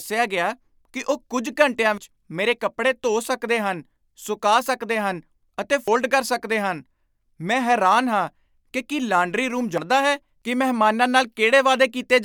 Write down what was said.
ਦੱਸਿਆ ਗਿਆ ਕਿ ਉਹ ਕੁੱਝ ਘੰਟਿਆਂ ਵਿੱਚ ਮੇਰੇ ਕੱਪੜੇ ਧੋ ਸਕਦੇ ਹਨ, ਸੁਕਾ ਸਕਦੇ ਹਨ ਅਤੇ ਫੋਲਡ ਕਰ ਸਕਦੇ ਹਨ। ਮੈਂ ਹੈਰਾਨ ਹਾਂ ਕਿ ਕੀ ਲਾਂਡਰੀ ਰੂਮ ਜਾਣਦਾ ਹੈ ਕਿ ਮਹਿਮਾਨਾਂ ਨਾਲ ਕਿਹੜੇ ਵਾਅਦੇ ਕੀਤੇ